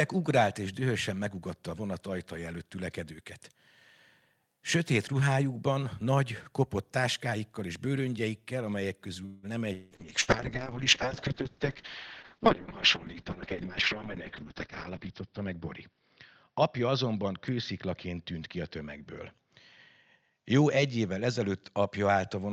ugrált és dühösen megugatta a vonat ajtaja előtt tülekedőket. Sötét ruhájukban, nagy, kopott táskáikkal és bőröngyeikkel, amelyek közül nem egyet még spárgával is átkötöttek, nagyon hasonlítanak egymásra a menekültek, állapította meg Bori. Apja azonban kősziklaként tűnt ki a tömegből. Jó egy évvel ezelőtt apja állt a